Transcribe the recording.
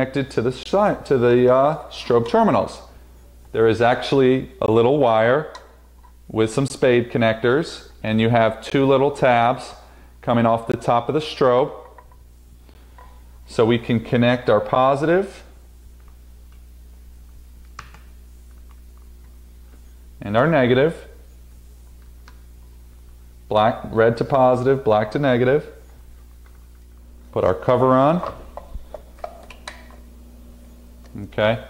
connected to the, to the uh, strobe terminals? There is actually a little wire with some spade connectors, and you have two little tabs coming off the top of the strobe. So we can connect our positive and our negative. Black, red to positive, black to negative. Put our cover on. Okay,